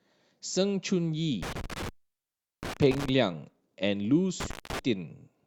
Sng Choon Yee Liang and Lu Suitin